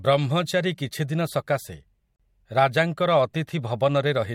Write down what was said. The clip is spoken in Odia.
ବ୍ରହ୍ମଚାରୀ କିଛି ଦିନ ସକାଶେ, ରାଜାଙ୍କର ଅତିଥି ଭବନରେ ରହିଲେ